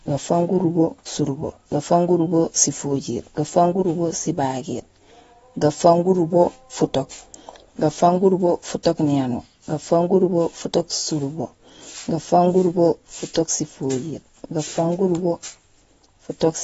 gafang gurubo surubo, gafang gurubo sifojiir, gafang gurubo sibagiir, gafang gurubo futook, gafang gurubo futook niyanuur, gafang gurubo futook surubo, gafang gurubo futook sifojiir, gafang gurubo futook